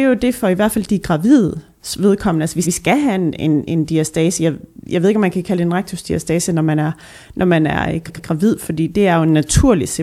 er jo det for i hvert fald de gravide vedkommende. Altså vi skal have en, en, en diastase. Jeg, jeg ved ikke, om man kan kalde det en rektusdiastase, når man er, når man er øh, gravid, fordi det er jo en naturlig